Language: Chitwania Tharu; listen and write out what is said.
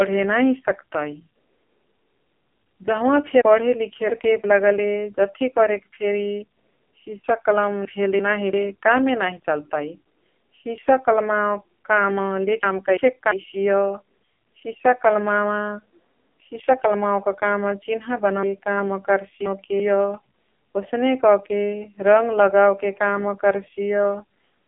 बढे नाही सक्तइ । जहाँवा फेर्के पाढे लिखे लगाले जथी कर के फेरी सिसा कलम नाही भेले फेरी कामे नाही चल्तइ । सिसा कल्मावाक काम लेख के काम कइसिय । सिसा कल्मावा सिसा कल्मावाक काम चिन्हा बनाउ के काम करसिय । ओसने क के रङ लगाउके काम करसिय ।